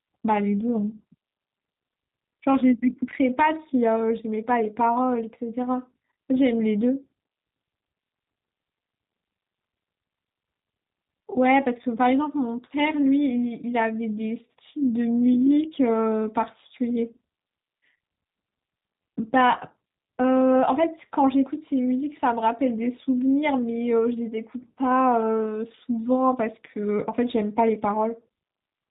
Bah les deux hein. Genre je les écouterais pas si euh, j'aimais pas les paroles, etc. En J'aime les deux. Ouais, parce que par exemple, mon père, lui, il, il avait des styles de musique euh, particuliers. Bah, euh, en fait, quand j'écoute ces musiques, ça me rappelle des souvenirs, mais euh, je les écoute pas euh, souvent parce que, en fait, j'aime pas les paroles.